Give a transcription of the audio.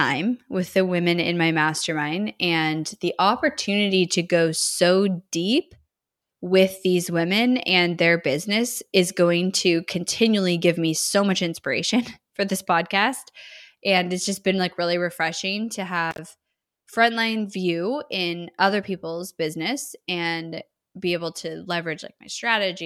time with the women in my mastermind and the opportunity to go so deep with these women and their business is going to continually give me so much inspiration for this podcast and it's just been like really refreshing to have frontline view in other people's business and be able to leverage like my strategies